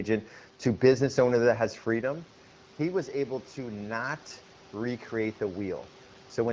agent to business owner that has freedom, he was able to not recreate the wheel. So when